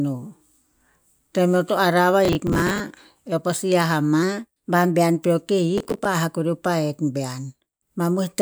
no. Tem eo to arah vahik ma, eo pasi ha a ma ba byan peo keh hik ko pa ha kureo pa hek bian. Mamoi tem